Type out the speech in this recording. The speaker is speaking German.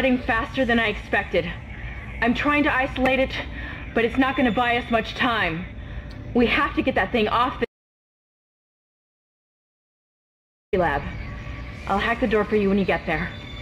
faster than I expected. I'm trying to isolate it, but it's not going to buy us much time. We have to get that thing off this lab. I'll hack the door for you when you get there.